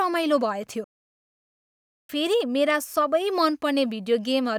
रमाइलो भएथ्यो। फेरि मेरा सबै मनपर्ने भिडियो गेमहरू